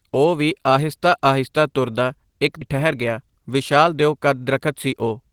ਉਹ ਵੀ ਆਹਿਸਤਾ ਆਹਿਸਤਾ ਤੁਰਦਾ ਇੱਕ ਠਹਿਰ ਗਿਆ , ਵਿਸ਼ਾਲ ਦਿਓ ਕੱਦ ਦਰੱਖਤ ਸੀ ਓਹ .